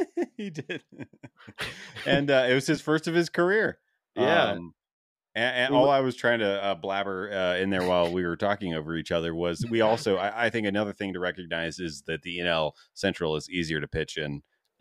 he did, and uh, it was his first of his career. Yeah. Um, and, and, all I was trying to uh, blabber uh, in there while we were talking over each other was we also I, I, think another thing to recognize is that the NL Central is easier to pitch in